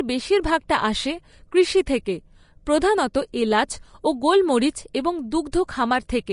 বেশিরভাগটা আসে কৃষি থেকে, প্রধানত এলাচ ও গোলমরিচ এবং দুগ্ধ খামার থেকে।